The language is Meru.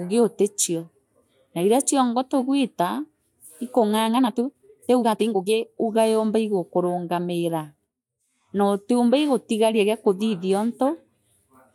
ngugi utichio na iria chiongwa tugwita ikung’ang’ana tu ti uuga ngugi uuga yumba igukurungamira nootiumba igotigana giakuthithiontu